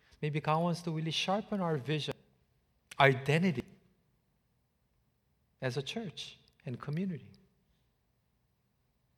Maybe God wants to really sharpen our vision, identity as a church and community.